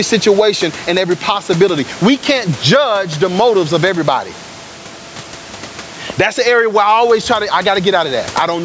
situation and every possibility. We can't judge the motives of everybody. That's the area where I always try to, I gotta get out of that. I don't